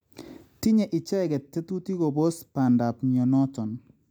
Tinye icheget tetutiik kopos pandap myonoton